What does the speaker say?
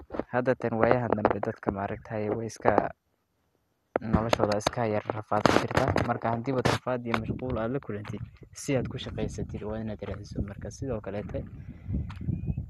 hadartana waya ha dambi dadka ma argta way iska noloshada iska rafadsan marka hadii raafad iyo mashqulba ad la kulantid, sii ad ku shaqastad wad ina radisoh, marka sidii okle